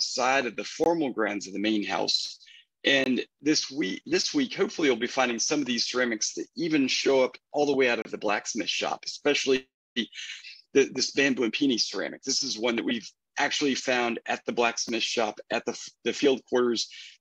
outside of the formal grounds of the main house and this week, this week, hopefully, you'll be finding some of these ceramics that even show up all the way out of the blacksmith shop, especially the, this bamboo and peony ceramic. This is one that we've actually found at the blacksmith shop at the, the field quarters.